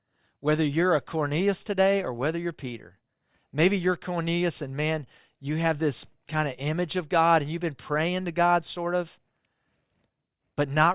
Whether you're a Cornelius today or whether you're Peter, maybe you're Cornelius and man, you have this kind of image of God and you've been praying to God, sort of, but not